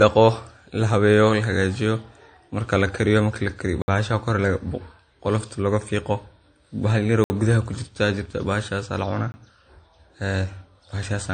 ladaqo, lahabeeyo, lahagaajiyo, marki lakariyo bahasha kor qolofta looga fiiqo bahal yar oo gudaha kujirta jirto bahashas la cuna ee bahashas